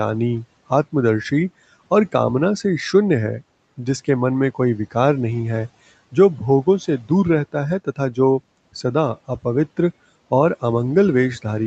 ज्ञानी आत्मदर्शी और कामना से शून्य है जिसके मन में कोई विकार नहीं है जो भोगों से दूर रहता है तथा जो सदा अपवित्र और अमंगल वेशधारी